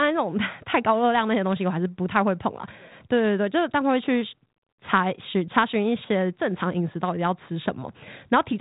然那种 太高热量那些东西我还是不太会碰了。对对对，就是但会去查询查询一些正常饮食到底要吃什么，然后体